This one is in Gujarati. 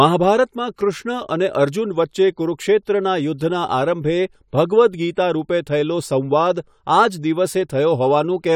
મહાભારતમાં કૃષ્ણ અને અર્જુન વચ્ચે કુરુક્ષેત્રના યુદ્ધના આરંભે ભગવદ ગીતા રૂપે થયેલો સંવાદ, આજ દિવસે થયો હોવાનું